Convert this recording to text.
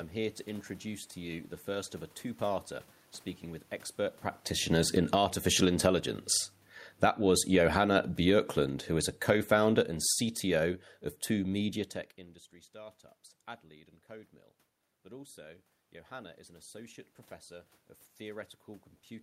I'm here to introduce to you the first of a two parter speaking with expert practitioners in artificial intelligence. That was Johanna Björklund, who is a co founder and CTO of two media tech industry startups, Adlede and CodeMill. But also, Johanna is an associate professor of theoretical computer